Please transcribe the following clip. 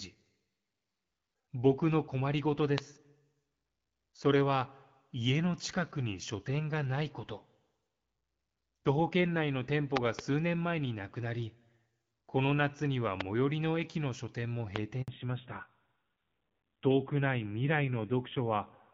ジ僕の困りごとですそれは家の近くに書店がないこと徒歩圏内の店舗が数年前になくなりこの夏には最寄りの駅の書店も閉店しました遠くない未来の読書は